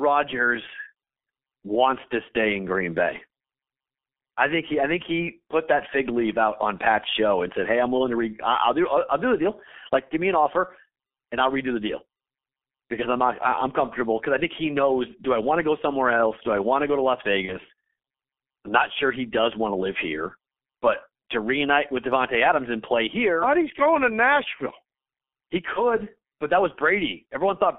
Rodgers wants to stay in Green Bay. I think he I think he put that fig leaf out on Pat's show and said, "Hey, I'm willing to re- I'll do I'll, I'll do the deal. Like, give me an offer, and I'll redo the deal." Because I'm not, I'm comfortable because I think he knows. Do I want to go somewhere else? Do I want to go to Las Vegas? I'm not sure he does want to live here, but to reunite with Davante Adams and play here. But he's going to Nashville. He could, but that was Brady. Everyone thought